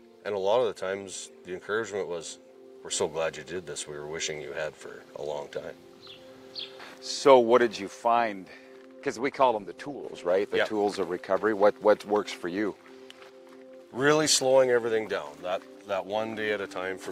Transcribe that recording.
And a lot of the times, the encouragement was, "We're so glad you did this. We were wishing you had for a long time." So what did you find? Because we call them the tools, right? The yep. tools of recovery. What what works for you? Really slowing everything down. That that one day at a time for